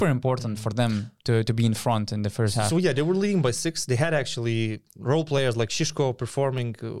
important for them to, to be in front in the first half. So yeah, they were leading by six. They had actually role players like Sisko performing uh,